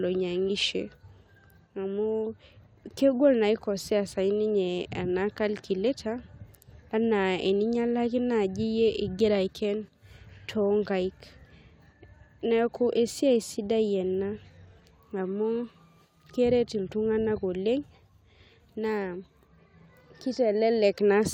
oinyangishie amu kegol pikosea ninye ena kalkulater ena eninyalaki nai iyie ingira aiken tonkaik neaku esiai sidai ena amu keret ltunganak oleng na kitelek na